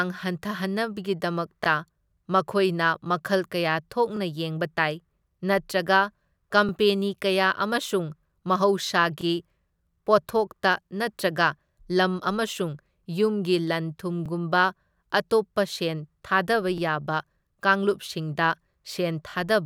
ꯍꯟꯊꯍꯟꯅꯕꯒꯤꯗꯃꯛꯇ ꯃꯈꯣꯏꯅ ꯃꯈꯜ ꯀꯌꯥ ꯊꯣꯛꯅ ꯌꯦꯡꯕ ꯇꯥꯏ, ꯅꯠ꯭ꯇꯔꯒ ꯀꯝꯄꯦꯅꯤ ꯀꯌꯥ ꯑꯃꯁꯨꯡ ꯃꯍꯧꯁꯥꯒꯤ ꯄꯣꯠꯊꯣꯛꯇ ꯅꯠꯇ꯭ꯔꯒ ꯂꯝ ꯑꯃꯁꯨꯡ ꯌꯨꯝꯒꯤ ꯂꯟ ꯊꯨꯝꯒꯨꯝꯕ ꯑꯇꯣꯞꯄ ꯁꯦꯟ ꯊꯥꯗꯕ ꯌꯥꯕ ꯀꯥꯡꯂꯨꯞꯁꯤꯡꯗ ꯁꯦꯟ ꯊꯥꯗꯕ